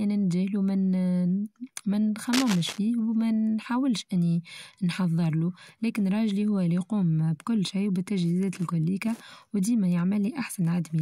أنا نتچاهلوا من آآ من نخممش ليه و ما نحاولش إني نحظرله لكن راجلي هو لي يقوم بكل شي وبالتچهيزات الكوليكا وديما يعمل لي أحسن عيد